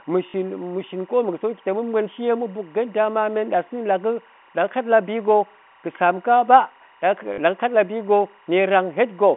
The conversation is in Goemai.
ma̱shin ko mma̱ ga̱ soki tong ma̱ muen shie ma̱buk genda ma men, nɗa̱sa̱na̱ la ga̱kat la bi ga̱, ga̱ saam ka ba, la ga̱kat la bi ga̱ nierang het ga̱,